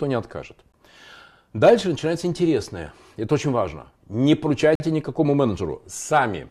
не откажет. Дальше начинается интересное. Это очень важно. Не поручайте никакому менеджеру. Сами